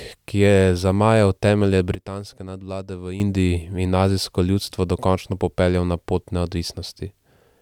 ki je zamajal temelje britanske nadvlade v Indiji in azijsko ljudstvo dokončno popeljal na pot neodvisnosti.